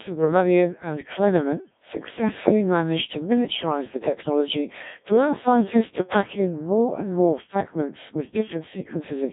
Balasubramanian and Klenerman successfully managed to miniaturize the technology to allow scientists to pack in more and more fragments with different sequences of